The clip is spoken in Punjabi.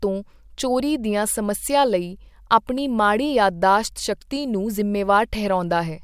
ਤੋਂ ਚੋਰੀ ਦੀਆਂ ਸਮੱਸਿਆ ਲਈ ਆਪਣੀ ਮਾੜੀ ਯਾਦਦਾਸ਼ਤ ਸ਼ਕਤੀ ਨੂੰ ਜ਼ਿੰਮੇਵਾਰ ਠਹਿਰਾਉਂਦਾ ਹੈ।